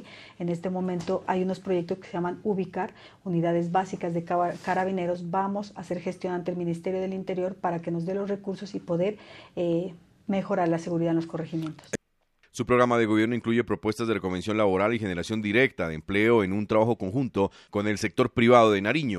En este momento hay unos proyectos que se llaman Ubicar, unidades básicas de carabineros. Vamos a hacer gestión ante el Ministerio del Interior para que nos dé los recursos y poder mejorar la seguridad en los corregimientos. Su programa de gobierno incluye propuestas de reconvención laboral y generación directa de empleo en un trabajo conjunto con el sector privado de Nariño.